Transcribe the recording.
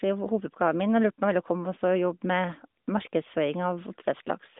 skrev hovedoppgaven min og lurte på om jeg ville komme og så jobbe med markedsføring av oppdrettslaks.